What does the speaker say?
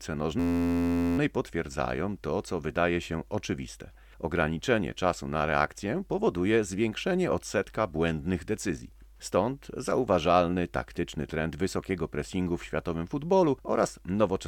nożnej potwierdzają to, co wydaje się oczywiste. Ograniczenie czasu na reakcję powoduje zwiększenie odsetka błędnych decyzji. Stąd zauważalny taktyczny trend wysokiego pressingu w światowym futbolu oraz nowoczesnego